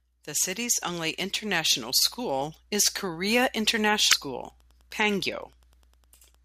The city's only international school is Korea International School - Pangyo.